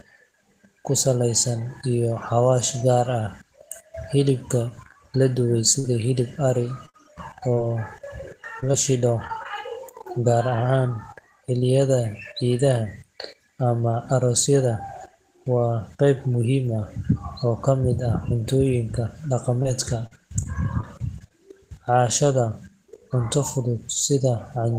ku saleysan iyo xawaash gaar ah. Hilibka la dubay sida hilib ari oo la shidho, gaar ahaan xilliyada ciidaha ama aroosyada, waa qeyb muhiim ah oo ka mid ah cuntooyinka dhaqameedka. Cashada, cunto fudud sida